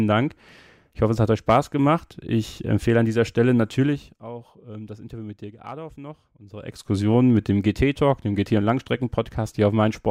Dank. Ich hoffe, es hat euch Spaß gemacht. Ich empfehle an dieser Stelle natürlich auch ähm, das Interview mit Dirk Adolf noch, unsere Exkursion mit dem GT-Talk, dem GT- und Langstrecken-Podcast hier auf